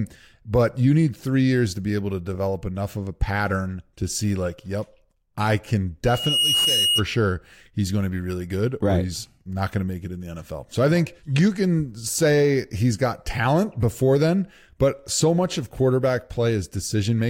But you need three years to be able to develop enough of a pattern to see, like, yep, I can definitely say for sure he's going to be really good right. or he's not going to make it in the NFL. So I think you can say he's got talent before then, but so much of quarterback play is decision